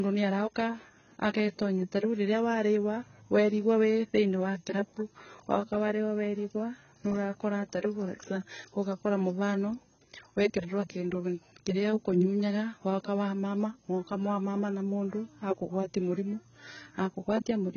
niarauka agetonyia tariu riria wariwa warigwa wi thiini wa kirapu, wariwa werigua, niurakora tariu for ex ugakora muvano, wekirirwa kindu kiria ukunyuyaga, wauka wamama, mwauka mwamama na mundu akugwati murimu, akugwati